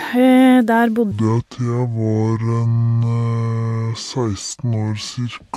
Der bodde jeg til jeg var en seksten år, cirka,